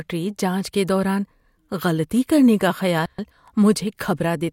جانچ کے دوران غلطی کرنے کا خیال مجھے گھبرا